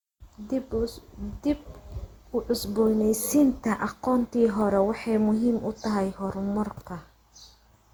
Dib u cusboonaysiinta aqoontii hore waxay muhiim u tahay horumarka.